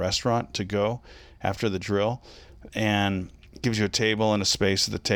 restaurant to go after the drill, and gives you a table and a space at the